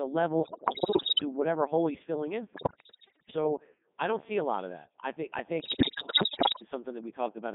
a level close to whatever hole he's filling in for. So I don't see a lot of that. I think I think, and this will come back to something that we talked about